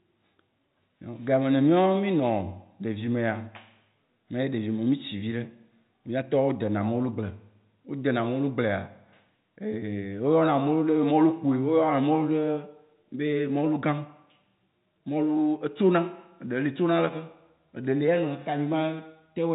Gayime ne míawo mí nɔ ɖevi mea, me ɖevi meo, mí tsi viɖe. Mía tɔwo de na mɔlu gble. O de na mɔlu gblea, wó yɔna mɔlu ɖe be mɔlu kpui. Wó yɔna mɔlu ɖe be mɔlu gã. Mɔlu- etso na. Eɖe li tso na leke. Eɖe lia eya nɔna kaka anyigbã